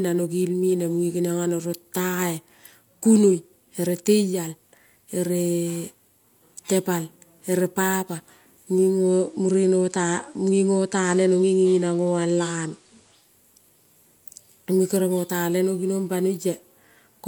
nano gelme neng, munge geniong ano rong tae kunoi ere teial ere tepal ere papa muage ngo mure no ta munge ngo ta leno nge nge na ngoal lano. Munge kere ngo ta leno ginong banoia